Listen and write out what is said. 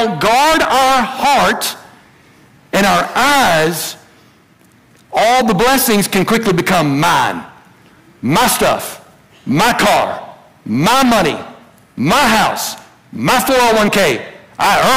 don't guard our heart and our eyes, all the blessings can quickly become mine, my stuff, my car, my money, my house, my 401k. I earned